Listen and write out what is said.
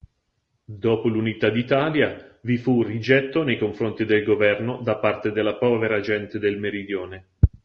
Dopo l'unità d'Italia vi fu un rigetto nei confronti del governo da parte della povera gente del meridione.